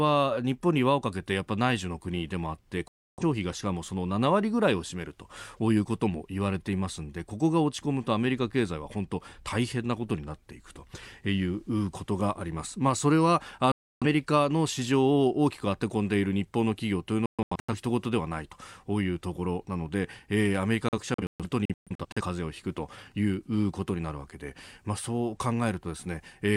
は日本に輪をかけてやっぱ内需の国でもあって個消費がしかもその7割ぐらいを占めるということも言われていますんでここが落ち込むとアメリカ経済は本当大変なことになっていくということがあります。まあ、それはあメリカの市場を大きく当て込んでいる日本の企業というのも全く一事ではないというところなので、えー、アメリカがくしゃみをすると日本だって風邪をひくということになるわけです。けで、まあ、そう考えるとですね、え